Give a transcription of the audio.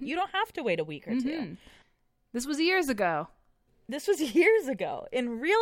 Mm-hmm. You don't have to wait a week or 2 mm-hmm. This was years ago this was years ago. In real